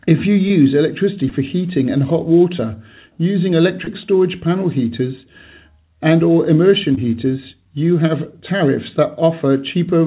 If you use electricity for heating and hot water, using electric storage panel heaters and or immersion heaters, you have tariffs that offer cheaper